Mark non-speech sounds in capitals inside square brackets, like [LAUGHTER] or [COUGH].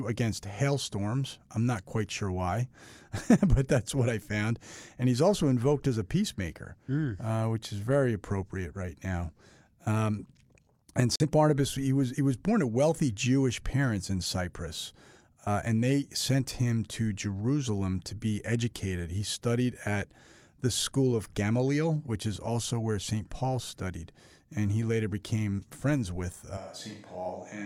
against hailstorms. I'm not quite sure why, [LAUGHS] but that's what I found. And he's also invoked as a peacemaker, mm. uh, which is very appropriate right now. Um, and Saint Barnabas, he was he was born to wealthy Jewish parents in Cyprus uh, and they sent him to Jerusalem to be educated. He studied at the school of Gamaliel, which is also where St. Paul studied. And he later became friends with uh, St. Paul and